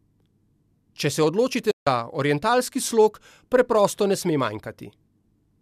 Če se odločite za orientalski slog, preprosto ne sme manjkati!